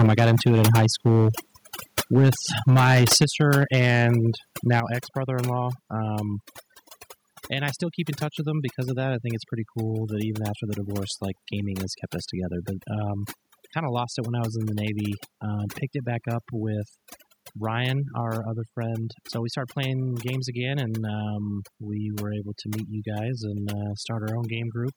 Um, I got into it in high school with my sister and now ex brother in law. Um, and I still keep in touch with them because of that. I think it's pretty cool that even after the divorce, like gaming has kept us together. But um, kind of lost it when I was in the Navy. Um, picked it back up with Ryan, our other friend. So we started playing games again, and um, we were able to meet you guys and uh, start our own game group